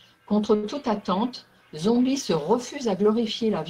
Contre toute attente, Zombie se refuse à glorifier la